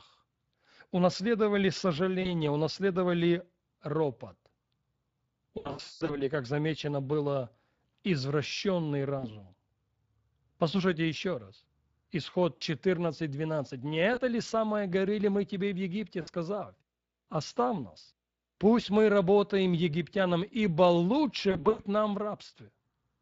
унаследовали сожаление, унаследовали ропот, унаследовали, как замечено было, извращенный разум. Послушайте еще раз. Исход 14.12. «Не это ли самое горели мы тебе в Египте, сказав, Оставь нас, пусть мы работаем египтянам, ибо лучше быть нам в рабстве».